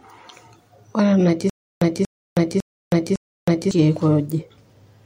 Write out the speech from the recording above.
ore enaji irkeek ooje